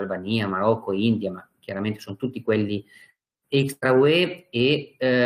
Albania, Marocco, India, ma chiaramente sono tutti quelli extra UE e